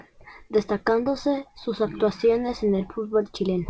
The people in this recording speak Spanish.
destacándose sus actuaciones en el fútbol chileno.